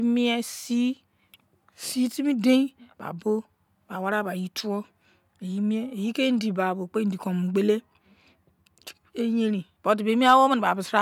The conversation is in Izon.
jaimine sic, sil timi dein ba bo ba wa vi pa jituaro yoi quie ayein ke indi foil bo kpo indi kon uw gbile egain but launis ba besibra